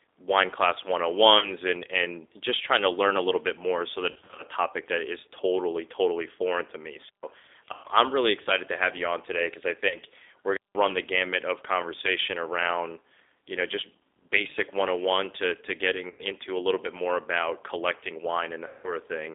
wine class 101s and and just trying to learn a little bit more so that it's not a topic that is totally totally foreign to me. So I'm really excited to have you on today because I think we're run the gamut of conversation around, you know, just basic 101 to, to getting into a little bit more about collecting wine and that of thing.